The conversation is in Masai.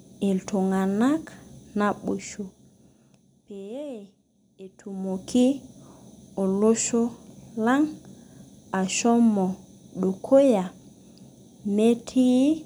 iltung'anak naboisho pee etumoki olosho lang' ashomo dukuya meetu